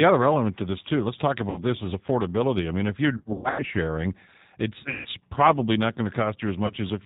other element to this too, let's talk about this is affordability. I mean, if you're ride sharing, it's it's probably not going to cost you as much as if